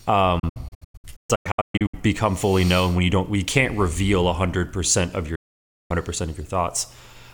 Um, it's like how do you become fully known when you don't? We can't reveal hundred percent of hundred percent of your thoughts.